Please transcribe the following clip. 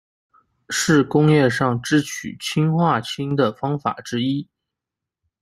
是工业上制取氰化氢的方法之一。